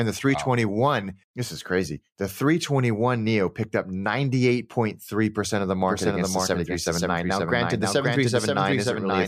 and the 321. Wow. This is crazy. The 321 Neo picked up 98.3 percent of the market against the 737-9. Now, granted, the 737-9 isn't really a